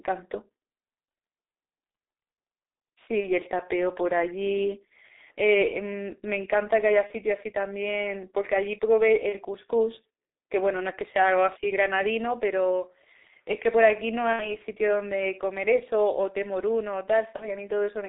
encantó. Sí, y el tapeo por allí. Eh, em, me encanta que haya sitio así también, porque allí probé el couscous, que bueno, no es que sea algo así granadino, pero es que por aquí no sitio donde comer eso, o temoruno o tal, ¿sabes? A mí todo eso me